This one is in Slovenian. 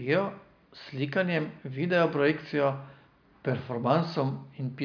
slikanjem, video projekcijo, performansom in